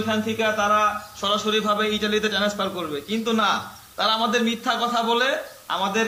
ওইখান থেকে তারা সরাসরিভাবে ইটালিতে ট্রান্সফার করবে কিন্তু না তারা আমাদের মিথ্যা কথা বলে আমাদেরকে